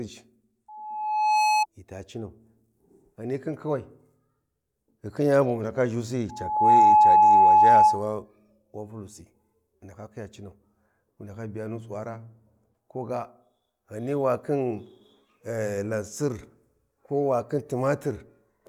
furig ghi ta cinau ghani khin khiwai ghinkhin yani yabu wa zhisu ghi ca khiwi ca ɗi e wa ʒhaya sai wa falus a ndaka khiya cinau wu ndaka biya nu tsuwara ko ga ghani wa khin Lausir ko wa khin, timatir ko